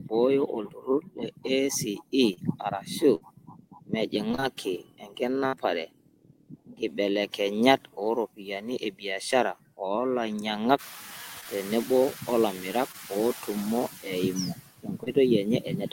meibooyo olturur le ACE arashu mejingaki enkinapare, nkibelekenyat ooropiyiani ebiashara oo lanyiankak tenebo olamirak ootummo eimu enkoitoi enye e netwak.